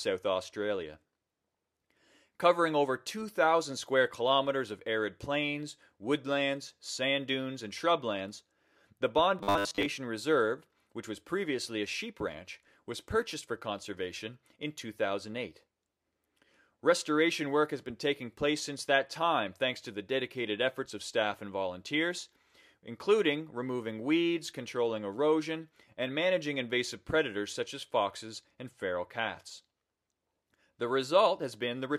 South Australia. Covering over 2,000 square kilometers of arid plains, woodlands, sand dunes, and shrublands, the Bon Bon Station Reserve, which was previously a sheep ranch, was purchased for conservation in 2008. Restoration work has been taking place since that time thanks to the dedicated efforts of staff and volunteers, including removing weeds, controlling erosion, and managing invasive predators such as foxes and feral cats. The result has been the